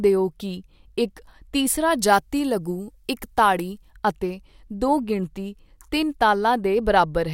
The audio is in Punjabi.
ਦਿਓ ਕਿ ਇੱਕ ਤੀਸਰਾ ਜਾਤੀ ਲਘੂ ਇੱਕ ਤਾੜੀ ਅਤੇ ਦੋ ਗਿਣਤੀ ਤਿੰਨ ਤਾਲਾਂ ਦੇ ਬਰਾਬਰ